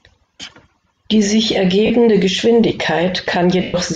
Die sich ergebende Geschwindigkeit kann jedoch sehr